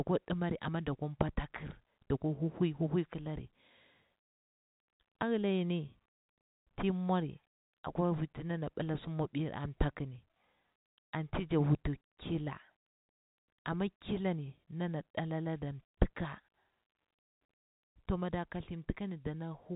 dakwa ɗimari amma da kwa pa ata kir, dakwa hani hwi kitari, a hila yini ti mwar akwa viti dara billa su mwan a taku ni, anti jak wuti kila, amma kilan ɗara ɗaka lada mtika, to mi da kathli mtika ni dna him